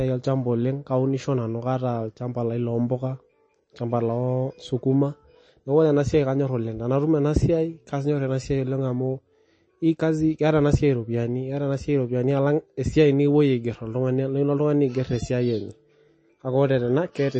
olchamba oleng kaunisho kataa olchamba lai loo mbuka olchamba losukuma neeku ore enasiai kanyor oleng tenatum enasiai keeta enasiai eropiani alangu esiai nikilo oltung'ani aiger tesiai neeku ore